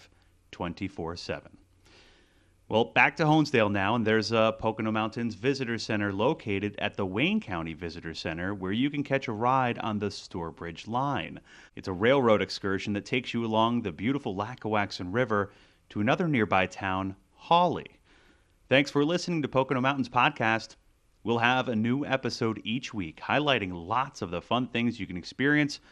24 7. Well, back to Honesdale now, and there's a Pocono Mountains Visitor Center located at the Wayne County Visitor Center where you can catch a ride on the Stourbridge Line. It's a railroad excursion that takes you along the beautiful Lackawaxen River to another nearby town, Hawley. Thanks for listening to Pocono Mountains Podcast. We'll have a new episode each week highlighting lots of the fun things you can experience